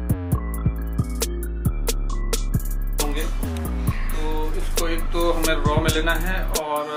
तो एक तो हमें रॉ में लेना है और